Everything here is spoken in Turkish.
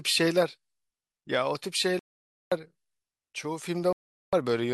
şeyler ya o tip şeyler çoğu filmde var böyle